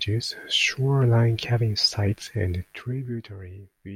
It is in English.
stages, shore line cabin sites and tributary